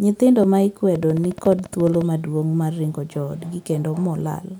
Nyithindo ma ikwedo nikod thuolo maduong' mar ringo joodgi kendo molal.